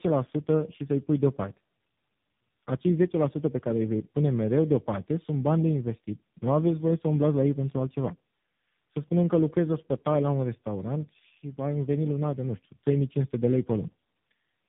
10% și să-i pui deoparte. Acei 10% pe care îi vei pune mereu deoparte sunt bani de investit. Nu aveți voie să umblați la ei pentru altceva. Să spunem că lucrezi o spătaie la un restaurant și ai un venit lunar de, nu știu, 3500 de lei pe lună.